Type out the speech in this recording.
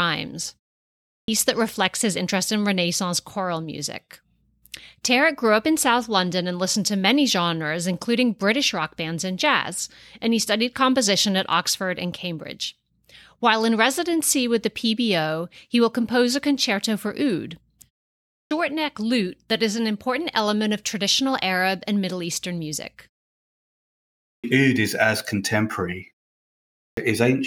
Rhymes, piece that reflects his interest in Renaissance choral music. Tarik grew up in South London and listened to many genres, including British rock bands and jazz, and he studied composition at Oxford and Cambridge. While in residency with the PBO, he will compose a concerto for oud, short neck lute that is an important element of traditional Arab and Middle Eastern music. oud is as contemporary it is